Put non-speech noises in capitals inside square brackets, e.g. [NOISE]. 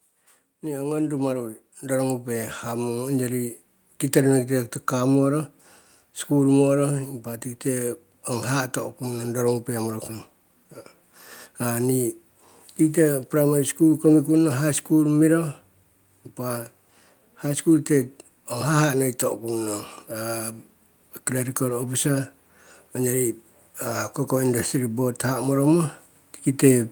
ni ho ngong rumaru rorogupe hamung, ongyori kitorinokite kamoro, skul moro impa tikite ong haha'a to'okung nong rorogupe morokong. [HESITATION] ni tikite primary skul komikung nno, high skul miro, impa high skul kite ong haha'a noi to'okung nong, [HESITATION] clerical ofisa ong yori, [HESITATION] cocoa indastri bod haha'a moromo. Tikite